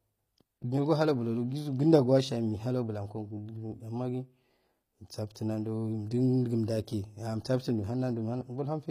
go goh aloju ju jisu kinja owasiyaye mahalo bolowago goggki ammaki gosa tin nando johjam jange osaftin nanjo johjam jange osaftin ahan nanjo mulhan fai